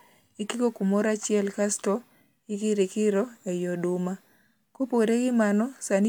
ikiko kumoro achiel, kasto ikiro ikiro ei oduma. Kopogore gi mano, sani